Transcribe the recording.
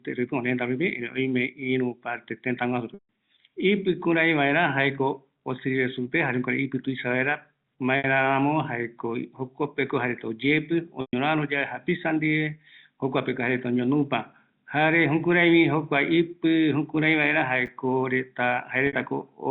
jevaeño komo yaerami, jare oimevi por ejemplo kua karumbe reta jae oime irupigua, oimevi mboireta irupiguavi, oimevi teyuguaju yae supeva, ani iguana jei supe retava, oime jokua irupi jokuaretava oikova, jokogui oime irü guira reta